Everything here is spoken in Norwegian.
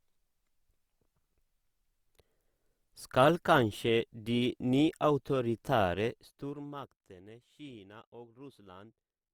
Skal kanskje de nyautoritære stormaktene Kina og Russland